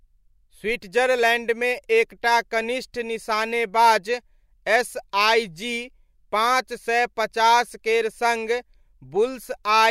स्विट्जरलैण्डमे एक टा कनिष्ठ निशानेबाज एसआईजी पाँच सय पचास केर सङ्ग बुल्स आइ